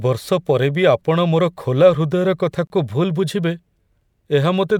ବର୍ଷ ପରେ ବି ଆପଣ ମୋର ଖୋଲା ହୃଦୟର କଥାକୁ ଭୁଲ୍ ବୁଝିବେ, ଏହା ମୋତେ